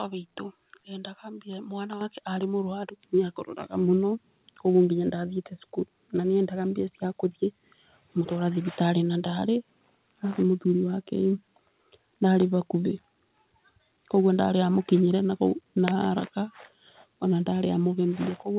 ba itũ endaga mbia, mwana wake arĩ mũrwaru nĩ akororaga mũno koguo nginya ndathiĩte cukuru. Na nĩ endaga mbia ciakũthiĩ kũmũtwara thibitarĩ na ndarĩ arabu mũthuri wake ĩ ndarĩ bakubĩ, koguo ndarĩ amũkinyĩre na haraka ona ndarĩ amũgerie. Koguo